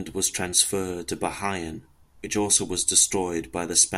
was transferred to Bahian which was also destroyed by the